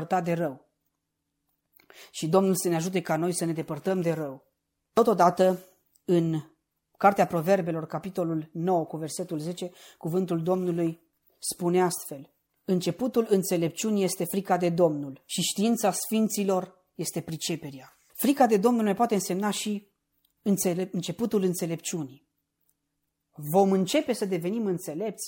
de rău. Și Domnul să ne ajute ca noi să ne depărtăm de rău. Totodată, în Cartea Proverbelor, capitolul 9, cu versetul 10, cuvântul Domnului spune astfel. Începutul înțelepciunii este frica de Domnul și știința sfinților este priceperia. Frica de Domnul ne poate însemna și înțelep, începutul înțelepciunii. Vom începe să devenim înțelepți